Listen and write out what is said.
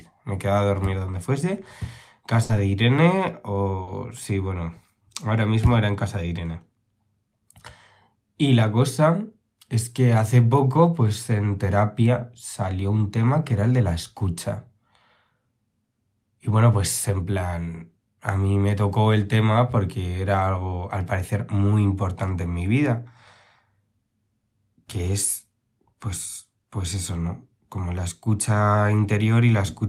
Me quedaba a dormir donde fuese casa de Irene o... Sí, bueno, ahora mismo era en casa de Irene. Y la cosa es que hace poco, pues en terapia salió un tema que era el de la escucha. Y bueno, pues en plan, a mí me tocó el tema porque era algo, al parecer, muy importante en mi vida. Que es, pues, pues eso, ¿no? como la escucha interior y la escucha